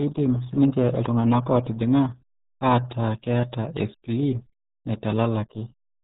Keidim siininche iltung'anak ootijing'a aataa keeta espleen naitalalaki.